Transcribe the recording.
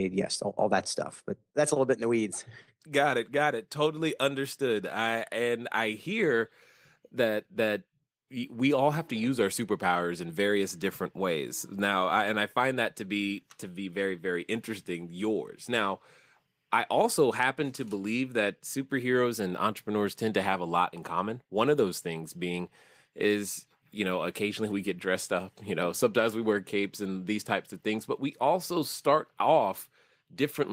Yes, all, all that stuff. But that's a little bit in the weeds. Got it. Got it. Totally understood. I and I hear that that we all have to use our superpowers in various different ways now I, and i find that to be to be very very interesting yours now I also happen to believe that superheroes and entrepreneurs tend to have a lot in common. One of those things being is, you know, occasionally we get dressed up, you know, sometimes we wear capes and these types of things, but we also start off differently